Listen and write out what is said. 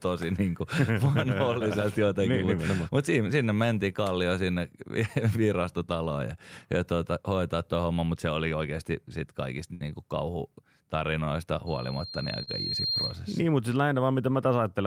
tosi niinku, vanholliselta jotenkin. niin, Mutta mut sinne, sinne mentiin kallio sinne virastotaloon ja, ja tuota, hoitaa tuo homma, mutta se oli oikeasti sit kaikista niinku, kauhu tarinoista huolimatta niin aika easy prosessi. Niin, mutta siis lähinnä vaan mitä mä tässä ajattelen